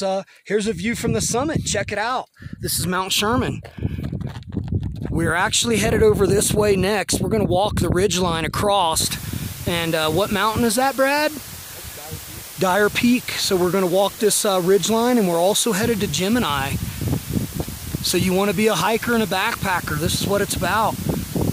a uh, here's a view from the summit. Check it out. This is Mount Sherman. We're actually headed over this way next. We're going to walk the ridge line across and uh, what mountain is that, Brad? That's Dyer Peak. Dyer Peak. So we're going to walk this uh, ridge line, and we're also headed to Gemini. So you want to be a hiker and a backpacker. This is what it's about.